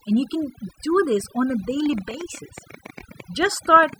And you can do this on a daily basis. Just start